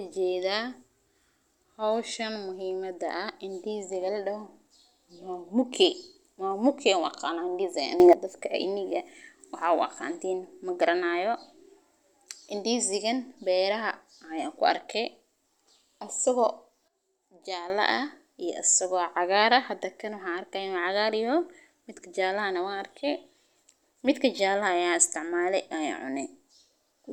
jeda howshan muhiimaada eh indisigan mamuke ayan u aqana aniga waxaa u aqantin magaranayo, indisigan beeraha ayan ku arke isago jala ah iyo asago cagar ah hada cagar iyo midka jalaha ayan arke midka jalaha ayan isticmale